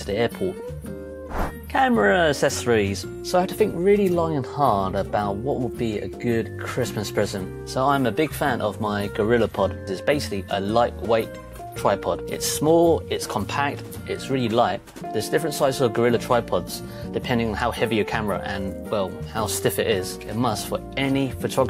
to the airport camera accessories. So I had to think really long and hard about what would be a good Christmas present. So I'm a big fan of my GorillaPod. It's basically a lightweight tripod. It's small, it's compact, it's really light. There's different sizes of Gorilla tripods depending on how heavy your camera and, well, how stiff it is. It must for any photographer